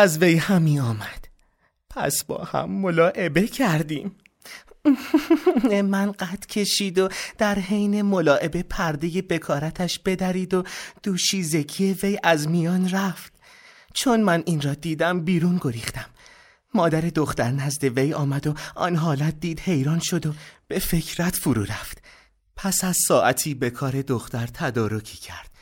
از وی همی آمد پس با هم ملاعبه کردیم من قد کشید و در حین ملاعبه پرده بکارتش بدرید و دوشیزگی وی از میان رفت چون من این را دیدم بیرون گریختم مادر دختر نزد وی آمد و آن حالت دید حیران شد و به فکرت فرو رفت پس از ساعتی به کار دختر تدارکی کرد